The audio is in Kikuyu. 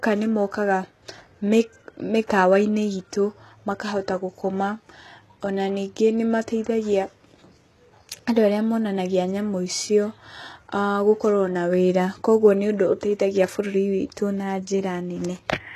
nĩ mokaga mĩkawainĩ itũ makahota gũkoma ona ningĩ nĩ mateithagia andũ arĩa monanagia nyamũ icio gũkorwo na wĩra. Koguo nĩ ũndũ ũteithagia bũrũri witũ na njĩra nene.